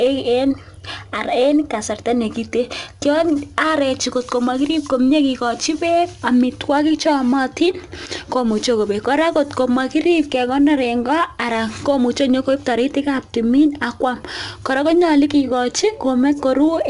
en kasarta nekiten choon arechu kot ko mokirib koime kikochi beek, amitwokik cheyomotin komuche kobek, kora kot komokirib kekonor en koo aran komuche konyokoib toritikab timin akwam, korra konyolu kikochi koruu